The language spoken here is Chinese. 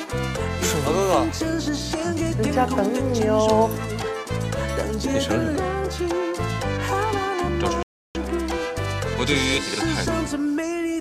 豪哥哥，人家等你哦。你什么？赵处长，我对于你的态度